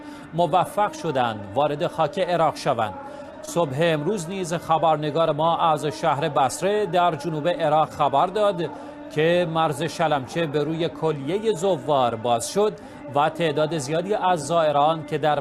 موفق شدند وارد خاک عراق شوند صبح امروز نیز خبرنگار ما از شهر بصره در جنوب عراق خبر داد که مرز شلمچه به روی کلیه زوار باز شد و تعداد زیادی از زائران که در